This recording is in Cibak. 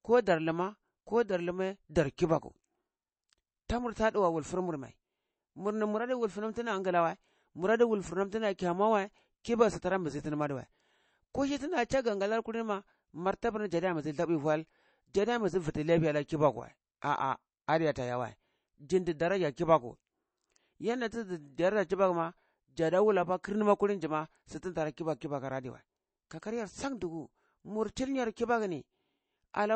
Ko dar luma ko dar lumaye dar kibakuri tanur ta ɗuwa wulfur mur mai mur ni mura di wuful nam tiza ngla wəi muri di wulfu nam tiza kyam wəi, kibaku su tara buzu tini ma adiwəi, kuhi tinda cha ganga lar kulima martabar ni jah mbuzi jaəi dhaɓui val jada mbizi vutu laiti ala kibaku wa ah ah adi yata iyawei jin ndi darajar kibaku yanda tizi daraja kibaku ma jada wula pu kir kuli jima sutuntara kibaku kibaku kar wa adiwəi kakaryar san duku mur chil nyar kibakuni ala